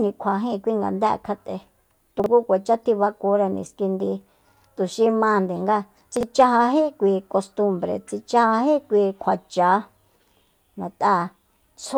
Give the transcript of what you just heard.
kjua jin kui ngandée kjat'e tuku kuacha tjibakure niskindi tuxi máande nga tsichajají kui kostumbre tsichajají kui kjua chá ngat'a tsjua